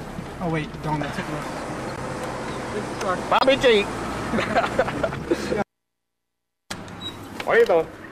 Oh wait, don't that's it. Bobby G. what are you doing?